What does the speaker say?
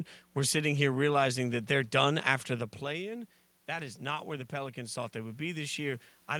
we're sitting here realizing that they're done after the play in that is not where the Pelicans thought they would be this year. I don't think